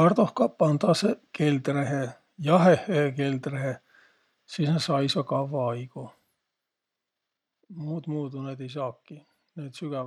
Kardohkaq pandasõq keldrehe, jahehehe keldrehe, sis nä saisvaq kavva aigo. Muudmuudu näid ei saakiq. Näid